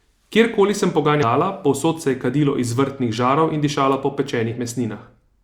Kjerkoli sem poganjal pedala, povsod se je kadilo iz vrtnih žarov in dišalo po pečenih mesninah.